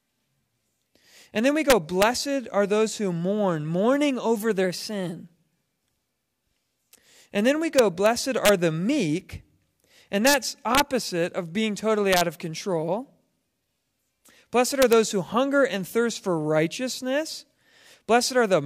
And then we go, Blessed are those who mourn, mourning over their sin. And then we go, Blessed are the meek. And that's opposite of being totally out of control. Blessed are those who hunger and thirst for righteousness. Blessed are the